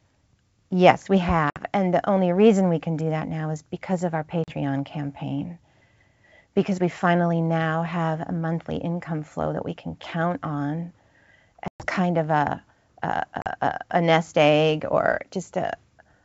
Yes, we have. And the only reason we can do that now is because of our Patreon campaign. Because we finally now have a monthly income flow that we can count on kind of a, a, a, a nest egg or just a,